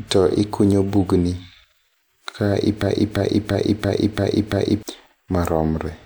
to ikunyo bugni ka ipimo maromre.